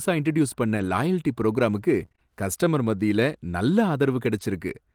Introduce பண்ண loyalty ப்ரோக்ராமுக்கு customer மத்தியில நல்ல ஆதரவு கடைச்சிருக்கு!